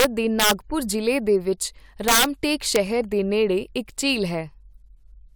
ਦੇ ਨਾਗਪੁਰ ਜ਼ਿਲ੍ਹੇ ਵਿੱਚ ਰਾਮਟੇਕ ਸ਼ਹਿਰ ਦੇ ਨੇੜੇ ਇੱਕ ਝੀਲ ਹੈ।